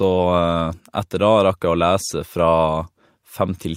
etter da rakk jeg å lese fra fem til